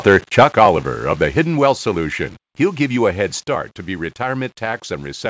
author Chuck Oliver of The Hidden Wealth Solution. He'll give you a head start to be retirement tax and recession